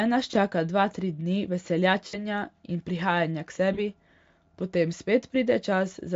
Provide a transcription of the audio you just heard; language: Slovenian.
nas čaka dva, tri dni veseljačenja in prihajanja k sebi, potem spet pride čas